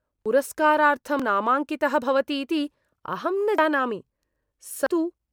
पुरस्कारार्थं नामाङ्कितः भवति इति अहं न जानामि। स तु